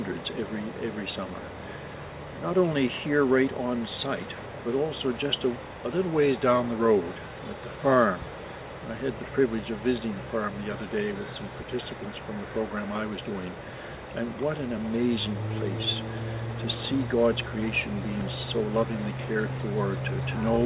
hundreds every, every summer. Not only here right on site, but also just a, a little ways down the road at the farm. I had the privilege of visiting the farm the other day with some participants from the program I was doing. And what an amazing place to see God's creation being so lovingly cared for, to, to know